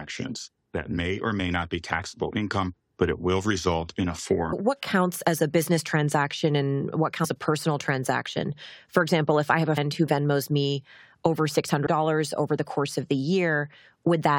that may or may not be taxable income, but it will result in a form. what counts as a business transaction and what counts as a personal transaction? For example, if I have a friend who Venmos me over $600 over the course of the year, would that